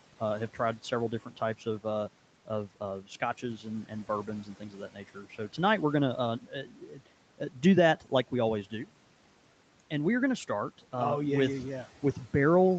uh, have tried several different types of uh, of uh, scotches and, and bourbons and things of that nature. So tonight we're gonna uh, do that like we always do and we're going to start uh, oh, yeah, with yeah, yeah. with barrel